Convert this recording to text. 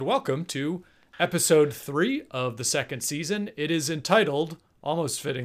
welcome to episode three of the second season. It is entitled, almost fittingly,